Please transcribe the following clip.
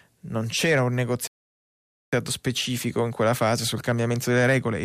non c'era un negoziato specifico in quella fase sul cambiamento delle regole e